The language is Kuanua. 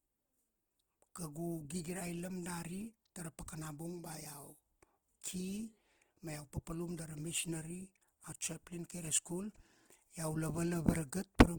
Kaugu gigirailam dari tara pakanabung ba iau ki ma iau papalum dara missionary, a chaplin kai ra school, iau la vala varagat pa ra